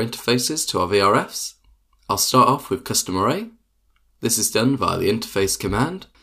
interfaces to our VRFs. I'll start off with customer A this is done via the interface command.